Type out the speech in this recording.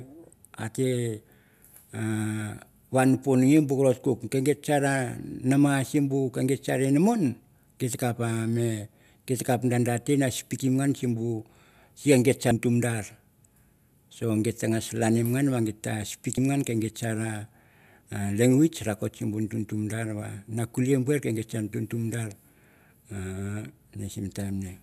ate vanpunei bu karok kukuk. Ken git nama simi bu ken git inamon git sar tumtumdar. So git ta spikim ngan ken git sa language rakot kes ge ge sa tumtumdar. Na kulei git ke ge sar tumtumdar